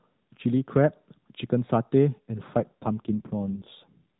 Chili Crab chicken satay and Fried Pumpkin Prawns